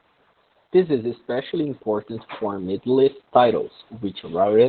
This is especially important for midlist titles, which rarely